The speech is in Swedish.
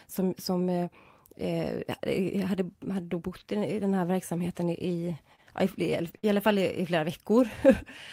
som, som eh, eh hade, hade då bott i den här verksamheten i, i, i alla fall i, i flera veckor.